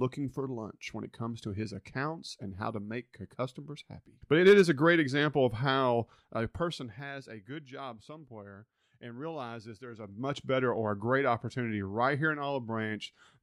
looking for lunch when it comes to his accounts and how to make customers happy. But it is a great example of how a person has a good job somewhere and realizes there's a much better or a great opportunity right here in Olive Branch